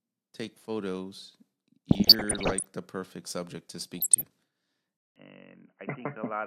take photos, you're like the perfect subject to speak to. And I think a lot